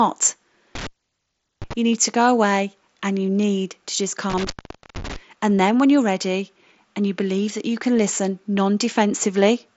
not. You need to go away and you need to just calm And then when you're ready and you believe that you can listen non defensively,